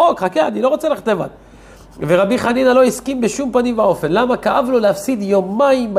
רחוק, חכה, אני לא רוצה ללכת לבד. ורבי חנינא לא הסכים בשום פנים ואופן. למה? כאב לו להפסיד יומיים